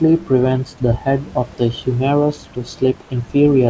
prevents the head of the humerus to slip inferiorly.